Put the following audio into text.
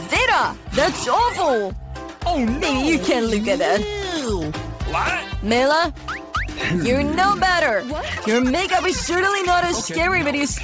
Zeta, that's awful. Oh no. Maybe you can look at that. Ew. What? Mila, you're no better. What? Your makeup is certainly not as okay. scary, but you